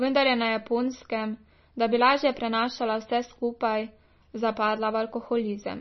Vendar je na Japonskem, da bi lažje prenašala vse skupaj, zapadla v alkoholizem.